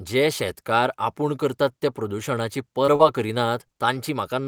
जे शेतकार आपूण करतात त्या प्रदुशणाची पर्वा करिनात तांची म्हाका